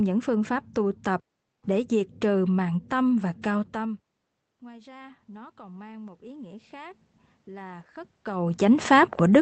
những phương pháp tu tập để diệt trừ mạng tâm và cao tâm ngoài ra nó còn mang một ý nghĩa khác là khất cầu chánh pháp của đức phật